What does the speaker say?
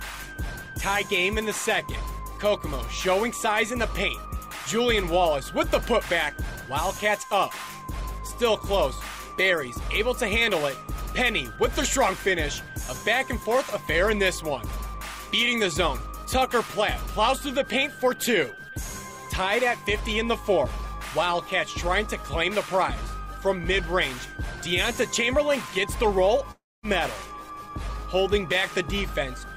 tie game in the second. Kokomo showing size in the paint. Julian Wallace with the putback. Wildcats up. Still close. Berries able to handle it. Penny with the strong finish. A back and forth affair in this one. Beating the zone. Tucker Platt plows through the paint for two. Tied at 50 in the fourth. Wildcats trying to claim the prize. From mid range, Deonta Chamberlain gets the roll metal. Holding back the defense,